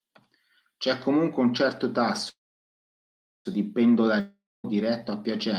C'è comunque un certo tasso di pendolarismo diretto a Piacenza,